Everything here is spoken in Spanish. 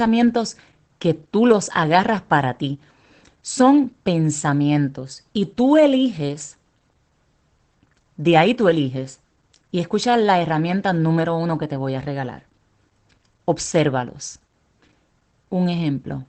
pensamientos que tú los agarras para ti, son pensamientos y tú eliges, de ahí tú eliges, y escucha la herramienta número uno que te voy a regalar. Obsérvalos. Un ejemplo,